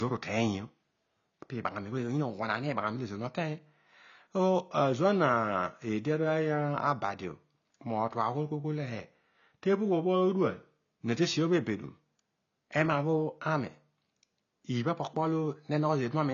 uteiyio. opo onon iibagh ami lo ezor no teiy so aazuah zechi aroiy abadi o mo tua oghol teebhugh obho odual. tobedum iibha pokpo lo negho zeedi mo miin